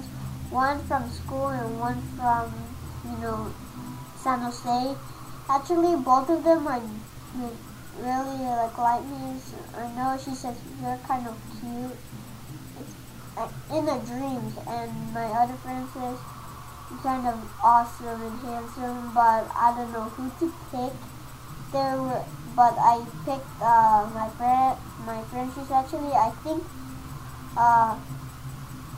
one from school and one from you know San Jose. Actually, both of them are really like like me. I know she says they are kind of cute. It's, in the dreams, and my other friend says kind of awesome and handsome, but I don't know who to pick. There were, but I picked uh, my friend. My friend, she's actually, I think, uh,